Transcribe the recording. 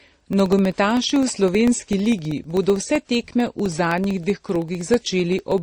Nogometaši v slovenski ligi bodo vse tekme v zadnjih dveh krogih začeli